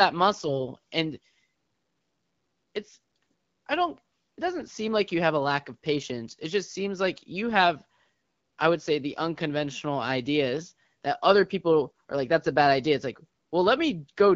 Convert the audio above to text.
that muscle and it's I don't it doesn't seem like you have a lack of patience. It just seems like you have I would say the unconventional ideas that other people are like that's a bad idea. It's like, well, let me go